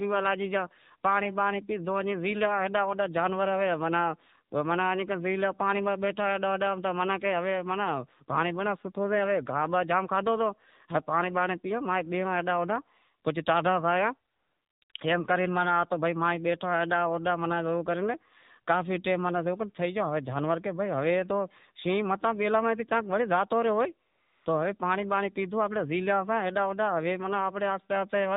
پیوا لاگے گیا۔ پانڑی پیدہو، زیلہیا ہیڈاں ہوڈاں پانڑی ماتھے بیٹھیا کہیں ہوے بھینڑیاں پانڑی سوٹھو سئے گاہ جام کھادہو تو ہے پانڑی بانڑی پیواں بیہواں ہیڈاں ہوڈاں کجھ ٹھاڈا تھیاںایم کرے بیٹھا ہیڈاں ہوڈاں ماناں زوئے کرے ناں کافی ٹیم جیوو کر تھئی گیو ہے جانور کہیں شینہں تو بیلاں ماہ متاں زاتو رہیو ہوئے تو ہے پانڑی بانڑی پیدہو زیلیا سیں ہیڈاں ہوڈاں ہے ماناں آنپڑے آہستے آہستے